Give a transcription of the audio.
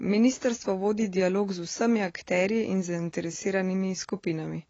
Ministrstvo vodi dialog z vsemi akterji in zainteresiranimi skupinami.